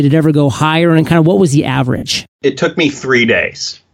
it ever go higher? And kind of what was the average? It took me three days.